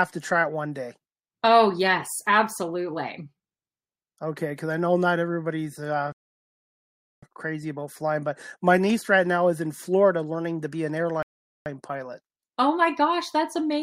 have to try it one day. Oh, yes, absolutely. Okay, because I know not everybody's uh, crazy about flying, but my niece right now is in Florida learning to be an airline pilot. Oh my gosh, that's